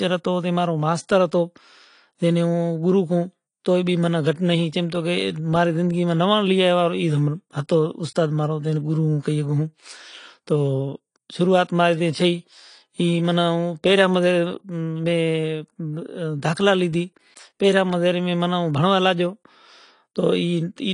تھو تے مارا ماسٹر ھتو۔ جے نے میں گُروں کوں توئے بھی منے گھٹ نہیں۔ مارا زندگی ما نوا لیروا ایں ھتوں استاد مارو تے گُرو کہئیے کہوں۔ شروعات مارے تے تھئی ای من ھوں پیرا وگر داخلہ لیدھی۔ پیرا مزاری مے من بھنڑوا لاجو۔ تو تو ای